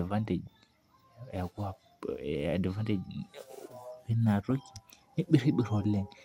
advantage ya kuwa eina toki, neibirbir oleng